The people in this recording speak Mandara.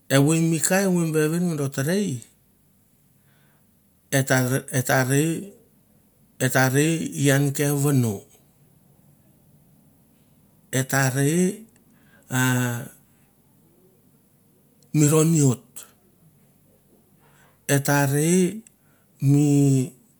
Evoi mi ka evoi mi vevin do ta rei, et ta rei, et ta rei ian ke vono, et ta rei a mi roni ot, et ta rei